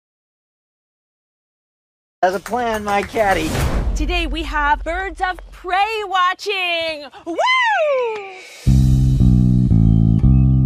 has a plan, my caddy. Today we have birds of prey watching. Woo!